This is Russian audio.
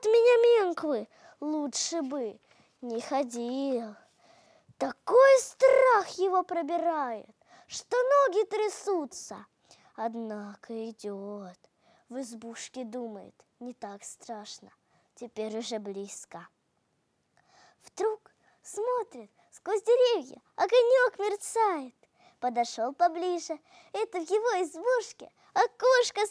меня менквы, лучше бы не ходил. Такой страх его пробирает, что ноги трясутся. Однако идет, в избушке думает, не так страшно, теперь уже близко. Вдруг смотрит, сквозь деревья огонек мерцает. Подошел поближе, это в его избушке окошко